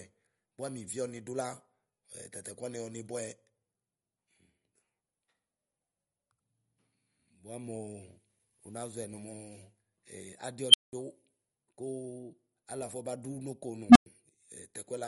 bua mivi ɔnidu la. Tatɛkuwani ɔnibʋɛ. Bua muu unaʒɔɛ numu adi ɔnidu kua aluafɔ badu unoko nuu ɛ. Tɛkuɛla